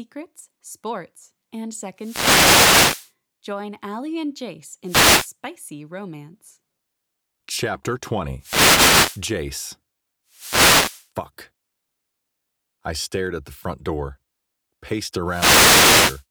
secrets, sports, and second chances. Join Allie and Jace in this spicy romance. Chapter 20 Jace. Fuck. I stared at the front door, paced around in the foyer,